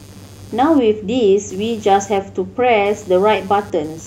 now with this we just have to press the right buttons